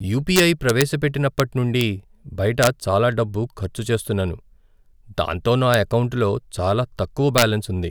UPI ప్రవేశపెట్టినప్పటి నుండి, బయట చాలా డబ్బు ఖర్చు చేస్తున్నాను, దాంతో నా ఎకౌంటులో చాలా తక్కువ బ్యాలెన్స్ ఉంది.